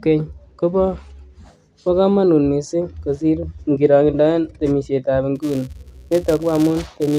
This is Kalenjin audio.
keny Kobo kamanut mising kosir ngirokendoen temisietab nguni, nito ko amun temisiet